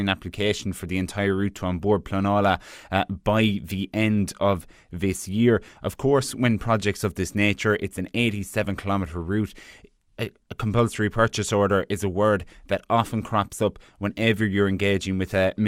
application for the entire route to An Bord Pleanála uh, by the end of this year. Of course, when projects of this nature, it's an 87 kilometre route a, compulsory purchase order is a word that often crops up whenever you're engaging with uh,